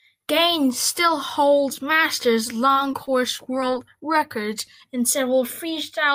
Gaines still holds masters long course world records in several freestyle